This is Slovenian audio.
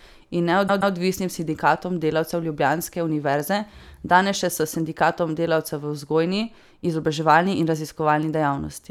in Neodvisnim sindikatom delavcev ljubljanske univerze, danes še s sindikatom delavcev v vzgojni, izobraževalni in raziskovalni dejavnosti.